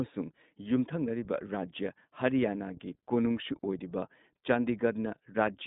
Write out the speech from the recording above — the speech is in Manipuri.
ꯑꯃꯁꯨꯡ ꯌꯨꯝꯊꯪꯅꯔꯤꯕ ꯔꯥꯖ꯭ꯌꯥ ꯍꯔꯌꯥꯥꯅꯥꯒꯤ ꯀꯣꯅꯨꯡꯁꯨ ꯑꯣꯏꯔꯤꯕ ꯆꯥꯟꯗꯤꯒꯔꯅ ꯔꯥꯖ꯭ꯌꯥ